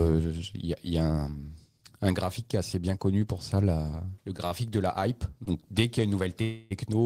il y a un un graphique qui est assez bien connu pour ça, le graphique de la hype. Donc dès qu'il y a une nouvelle techno,